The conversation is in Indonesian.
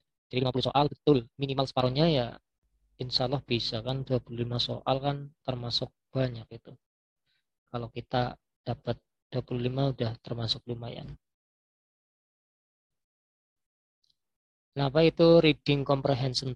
Jadi 50 soal betul minimal separohnya ya insya Allah bisa kan 25 soal kan termasuk banyak itu. Kalau kita dapat 25 udah termasuk lumayan. Nah, apa itu reading comprehension